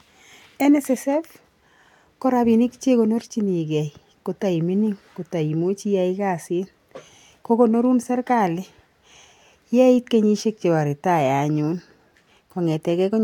NSSF.NSSF, ko rabinik cheikonorjinigei kotaimining', kotaimuchi iyai kazit. Ko konorun serkali yeiit kenyishek chepo retire anyun, konetegei